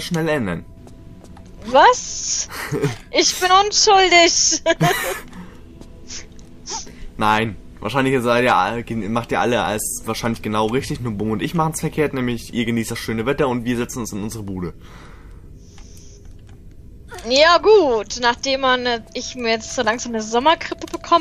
schnell ändern. Was? ich bin unschuldig. Nein. Wahrscheinlich seid ihr, macht ihr alle als wahrscheinlich genau richtig, nur Bum und ich machen es verkehrt, nämlich ihr genießt das schöne Wetter und wir setzen uns in unsere Bude. Ja gut, nachdem man, äh, ich mir jetzt so langsam eine Sommerkrippe bekomme.